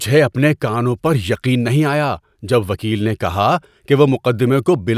اپنے کانوں پر یقین نہیں آیا جب وکیل نے کہا کہ وہ مقدمے کو بلا